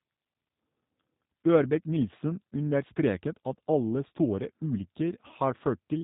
Ørbeck-Nilssen understreket at alle store ulykker har ført til